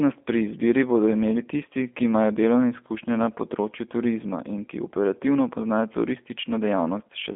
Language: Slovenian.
Prednost pri izbiri bodo imeli tisti, ki imajo delovne izkušnje na področju turizma in ki operativno poznajo turistično dejavnost, še